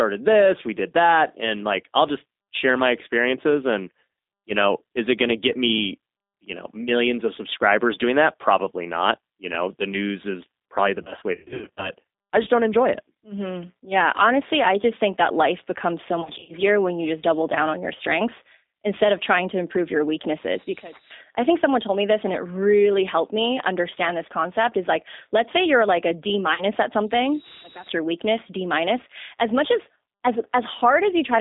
started this, we did that, and like I'll just share my experiences and you know, is it going to get me you know millions of subscribers doing that probably not you know the news is probably the best way to do it but i just don't enjoy it mm-hmm. yeah honestly i just think that life becomes so much easier when you just double down on your strengths instead of trying to improve your weaknesses because i think someone told me this and it really helped me understand this concept is like let's say you're like a d minus at something like that's your weakness d minus as much as as as hard as you try